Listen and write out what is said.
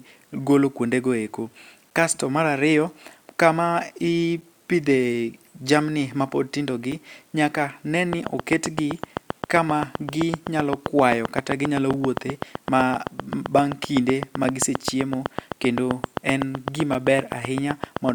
gigolo kuondego eko. Kasto mar ariyo, kama ipidhe jamni mapod tindogi, nyaka ne ni oketgi kama ginyalo kwayo kata ginyalo wuothe bang' kinde magisechiemo kendo en gimaber ahinya mondo